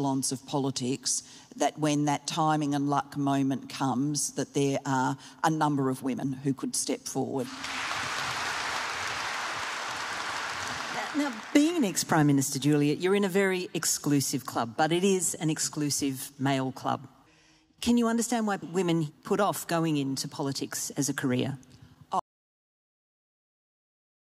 of politics that when that timing and luck moment comes that there are a number of women who could step forward. Now, being an ex Prime Minister, Juliet, you're in a very exclusive club, but it is an exclusive male club. Can you understand why women put off going into politics as a career? Oh,